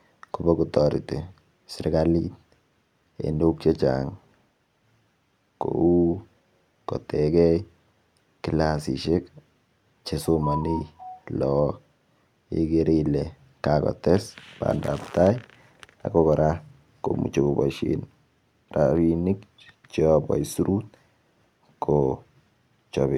kopokotoreti serikalit en tukuk chechang kou kotekee kilasishek chesomonee laak igere ile kakotes bandaptai ako kora kimuchei koboisien ropinik chekapo aisirut kochopen